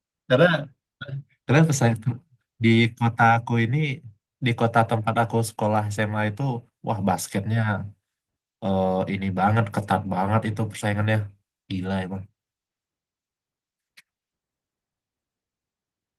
karena karena pesaing tur- di kota aku ini, di kota tempat aku sekolah SMA itu, wah basketnya eh, ini banget, ketat banget itu persaingannya. Gila emang.